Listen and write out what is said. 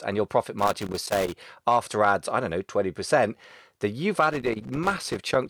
and your profit margin was say after ads, I don't know, 20%, that you've added a massive chunk